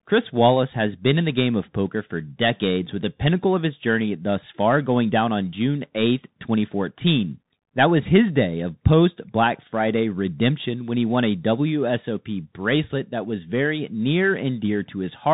Chris Wallace has been in the game of poker for decades, with the pinnacle of his journey thus far going down on June 8, 2014. That was his day of post Black Friday redemption when he won a WSOP bracelet that was very near and dear to his heart.